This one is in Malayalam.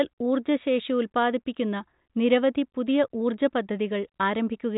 ഊർജ്ജ ശേഷി ഉൽപ്പാദിപ്പിക്കുന്ന നിരവധി പുതിയ ഊർജ്ജ പദ്ധതികൾ ആരംഭിക്കുകയാണ്.